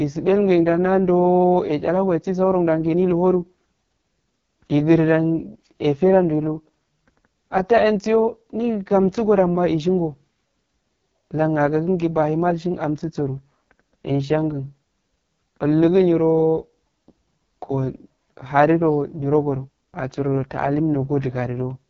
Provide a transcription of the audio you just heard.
isibelayi nandoo ejajagoye tiso horongla ndide horun igiridan efedan ndu atta ensiyo indi gamsu godan ma ishingo lang a gungi baheme ushin amsu soro eshangu illugu nyiroo ko haduro myirogo asurodo faalim nogo dugadudo